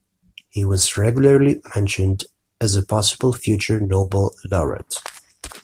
He was regularly mentioned as a possible future Nobel laureate.